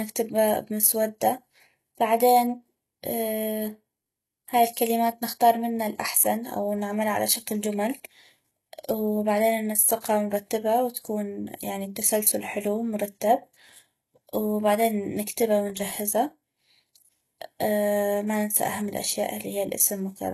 نكتب بمسودة بعدين هاي الكلمات نختار منا الأحسن نعملا على شكل جمل وبعدين ننسقا ونرتبا وتكون بتسلسل حلو مرتب وبعدين نكتبا ونجهزا ما ننسى اهم الأشياء الي هي الاسم وكذا